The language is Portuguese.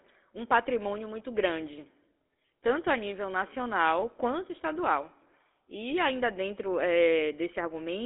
um patrimônio muito grande, tanto a nível nacional quanto estadual. E ainda dentro é, desse argumento,